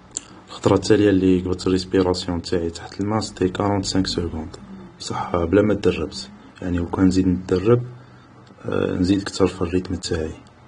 الخطرا تالية لي قبدت ريسبيراسيون تاعي تحت الماء سيتي كارونت سانك سوكوند ، بصح بلا ما دربت ، يعني و كان نزيد ندرب نزيد كتر في الريتم تاعي